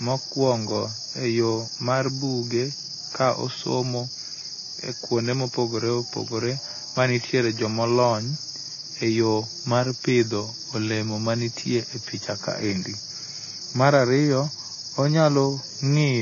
mokuongo eyo mar buge ka osomo ekuonde moogore opogore mantiee joma olony eyo mar pidho olemo manitie e picha. Mar ariyo, onyalo ng'iyo